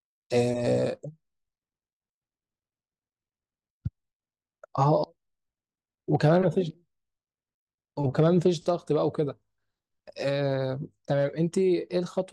اه آه، وكمان مفيش وكمان مفيش ضغط بقى وكده آه، تمام انت ايه الخطوه